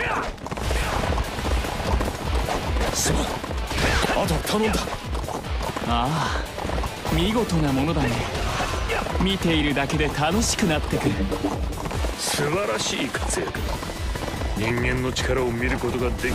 すまんあと頼んだああ見事なものだね見ているだけで楽しくなってくる素晴らしい活躍人間の力を見ることができ